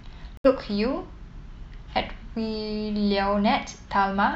Loke Yew Edwy Lyonet Talma